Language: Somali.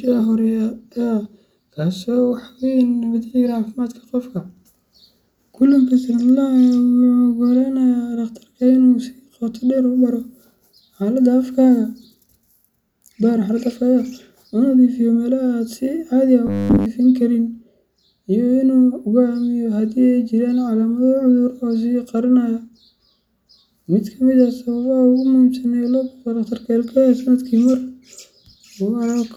hore ah, kaasoo wax weyn ka beddeli kara caafimaadka qofka. Kulanka sannadlaha ah wuxuu u oggolaanayaa dhakhtarka in uu si qoto dheer u baaro xaaladda afkaaga, uu nadiifiyo meelaha aad si caadi ah u nadiifin karin, iyo inuu go’aamiyo haddii ay jiraan calaamado cudurro ah oo is qarinaaya. Mid ka mid ah sababaha ugu muhiimsan ee loo booqdo dhakhtarka ilkaha sanadkii mar waa ka